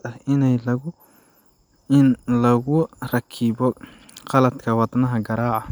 ah in lagu rakibo qalabka wadnaha garaaca.